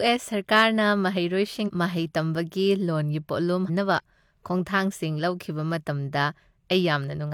ꯑꯦꯁ. ꯁꯔꯀꯥꯔꯅ ꯃꯍꯩꯔꯣꯏꯁꯤꯡꯗ ꯃꯍꯩ ꯇꯝꯕꯒꯤ ꯂꯣꯟꯒꯤ ꯄꯣꯠꯂꯨꯝ ꯍꯟꯊꯍꯟꯅꯕ ꯈꯣꯡꯊꯥꯡꯁꯤꯡ ꯂꯧꯈꯤꯕ ꯃꯇꯝꯗ ꯑꯩ ꯌꯥꯝꯅ